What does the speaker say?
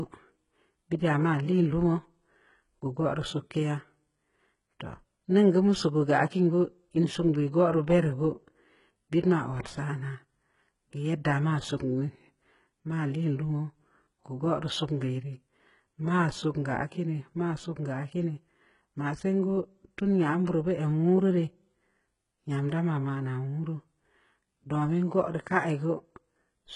bə da a ma lii luumu guegue arr suukeya toh nuun gam suuku gae akiin gue in sun gue bo goro ku bəət ma ot sana'a be yadda ma suknu ma liin luumu kogoe suun bərri ma suunga a kiini-ma suuunga a kiini ma siingue tun nya amburu bə ծn yē wurure yan da mana'a wuru domin goro ko ai